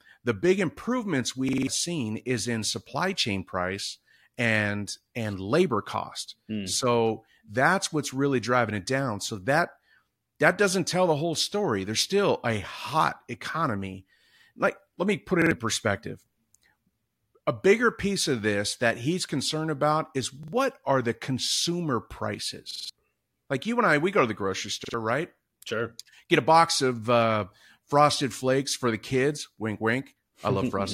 The big improvements we have seen is in supply chain price and and labor cost. Mm. So that's what's really driving it down. So that that doesn't tell the whole story. There's still a hot economy. Like let me put it into perspective a bigger piece of this that he's concerned about is what are the consumer prices? Like you and I, we go to the grocery store, right? Sure. Get a box of uh, frosted flakes for the kids. Wink, wink. I love frosted